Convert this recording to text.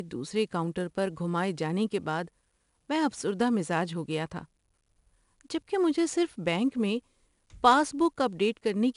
دوسرے کاؤنٹر پر گھمائے جانے کے بعد میں افسردہ مزاج ہو گیا تھا جبکہ مجھے صرف بینک میں پاس بک اپ ڈیٹ کرنے